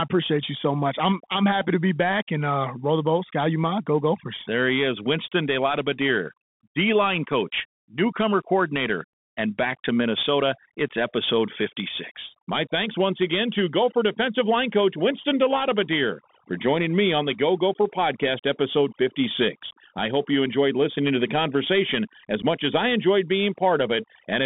appreciate you. so so much. I'm I'm happy to be back and uh, roll the boat, Ski-U-Mah, go Gophers. There he is, Winston DeLattiboudere, D line coach, newcomer coordinator, and back to Minnesota. It's episode 56. My thanks once again to Gopher defensive line coach Winston DeLattiboudere for joining me on the Go Gopher podcast, episode 56. I hope you enjoyed listening to the conversation as much as I enjoyed being part of it, and